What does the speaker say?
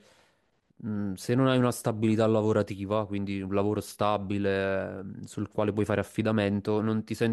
mm, se non hai una stabilità lavorativa, quindi un lavoro stabile mm, sul quale puoi fare affidamento, non ti senti